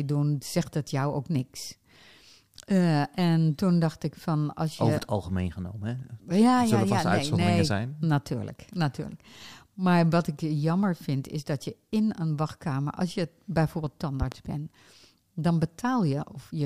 doen, zegt dat jou ook niks. Uh, en toen dacht ik van als je... Over het algemeen genomen, hè? Ja, Zullen ja, uitzonderingen zijn? Natuurlijk, natuurlijk. Maar wat ik jammer vind is dat je in een wachtkamer, als je bijvoorbeeld tandarts bent, dan betaal je of je